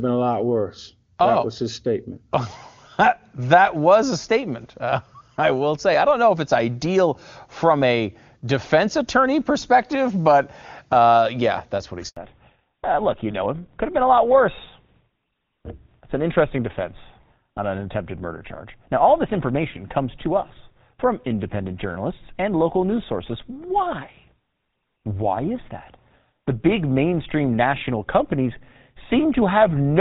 been a lot worse. Oh. That was his statement. that was a statement. Uh, I will say. I don't know if it's ideal from a defense attorney perspective, but uh, yeah, that's what he said. Uh, look, you know him. Could have been a lot worse. That's an interesting defense on an attempted murder charge. Now, all this information comes to us from independent journalists and local news sources. Why? Why is that? The big mainstream national companies seem to have no